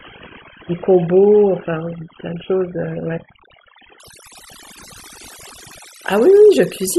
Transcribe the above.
Les combos, enfin plein de choses, euh, ouais. Ah oui, oui, je cuisine,